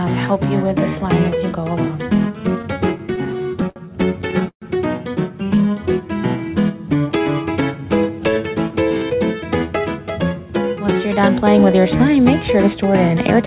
help you with the slime as you go along. Once you're done playing with your slime, make sure to store it in an